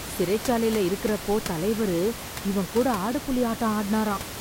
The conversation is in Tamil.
சிறைச்சாலைல இருக்கறப்போ தலைவரு இவன்கூட ஆடுபுலி ஆட்டம் ஆடுனாராம்.